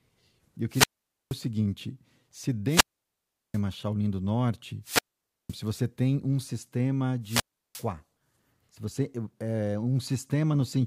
Eu seguinte: se dentro Shaolin do Norte, se você tem um sistema Paquá, se você é um sistema no